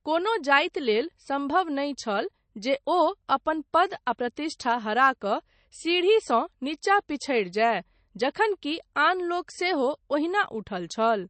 कोनो जाति लेल सम्भव नहि छल जे ओ अपन पद आ प्रतिष्ठा हरा कऽ सीढ़ीसँ नीचा पिछड़ि जाय जखन कि आन लोक सेहो ओहिना उठल छल।